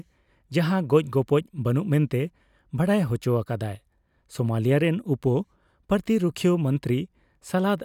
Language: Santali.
ᱡᱟᱦᱟᱸᱱ ᱜᱚᱡᱼᱜᱚᱯᱚᱡ ᱵᱟᱱᱩᱜ ᱢᱮᱱᱛᱮ ᱵᱟᱰᱟᱭ ᱦᱚᱪᱚ ᱟᱠᱟᱫᱟᱭ ᱥᱳᱢᱟᱞᱤᱭᱟ ᱨᱮᱱ ᱩᱯᱚᱼᱯᱨᱚᱛᱤᱨᱩᱠᱷᱤᱭᱟᱹᱢᱚᱱᱛᱨᱤ ᱥᱟᱞᱟᱫᱽ